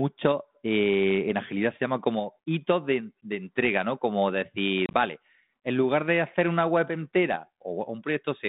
mucho, eh, en agilidad se llama como hitos de, entrega, ¿no? Como decir, vale, en lugar de hacer una web entera o un proyecto SEO